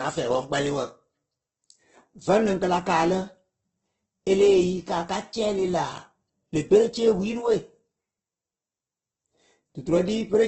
na fɛɛwǝ ŋ kpɛlɩ wǝ. Vǝnɨŋ kɨ la kaalɨ, e lée yi ka ka cɛlɩ la le berecee wiirɨwe duturǝ ɖi